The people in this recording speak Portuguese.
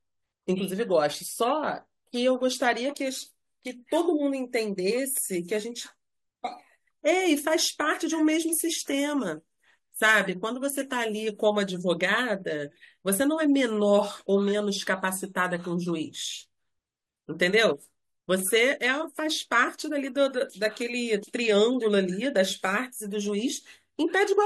Inclusive, gosto. Só que eu gostaria que, as- que todo mundo entendesse que a gente é, e faz parte de um mesmo sistema, sabe? Quando você está ali como advogada, você não é menor ou menos capacitada que um juiz, entendeu? Você é, faz parte dali do, do- daquele triângulo ali, das partes e do juiz, em pé de